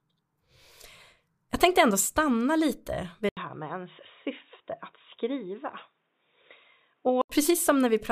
Jag tänkte ändå stanna lite vid det här med ens syfte att skriva. Och precis som när vi